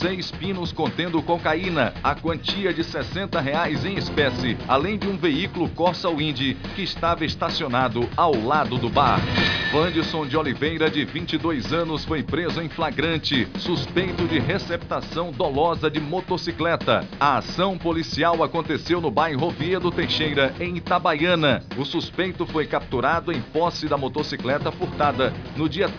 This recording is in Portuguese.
seis pinos contendo cocaína, a quantia de 60 reais em espécie, além de um veículo Corsa Wind que estava estacionado ao lado do bar. Vanderson de Oliveira, de 22 anos, foi preso em flagrante, suspeito de receptação dolosa de motocicleta. A ação policial aconteceu no bairro do Teixeira, em Itabaiana. O suspeito foi capturado em posse da motocicleta furtada no dia